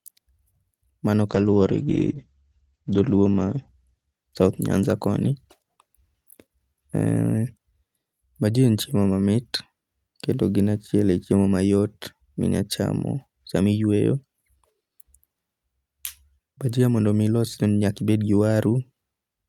mano kaluore gi dholuo manie e south nyanza koni, bajia en chiemo mamiti kendo ginie achiel e chiemo mayot minyachamo sama iyweyo, bajia mondo omi ilose nyaka ibed gi waru ,